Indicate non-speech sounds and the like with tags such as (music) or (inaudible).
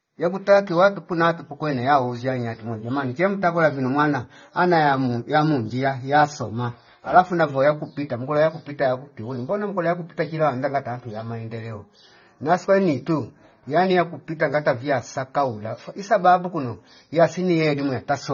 yebuta kiwa tupuna tupu kwene ya wuzia nyaki mwege mani chem takula vino mwana (noise) ana yamu yamunjia iyasoma alafu navo yakupita mungolo yakupita yakutuyui mbona mkole yakupita kilangala ngatantu ya maendeleo naswa nitu yani ya kupita ngata viasaka ulafa isababu kuno (noise) yasini elimu yapasongi